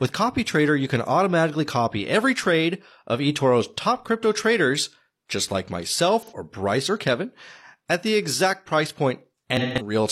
With Copy Trader, you can automatically copy every trade of eToro's top crypto traders, just like myself or Bryce or Kevin, at the exact price point and in real